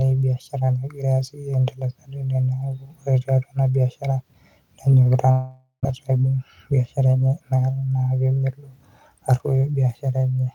tiatua ena biashara nenyokita tasat amu inakata naa meroyo biashara,